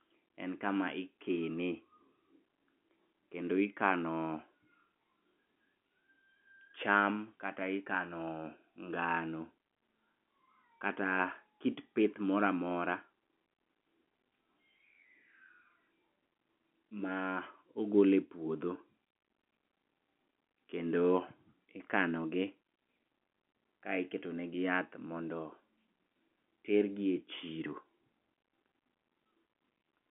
en kama ikene, kendo ikano cham kata ikano ngano, kata kit pith mora mora maogole puodho, kendo ikanogi kae iketo negi yath mondo tergi e chiro.